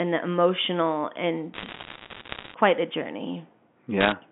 an emotional and quite a journey. Yeah.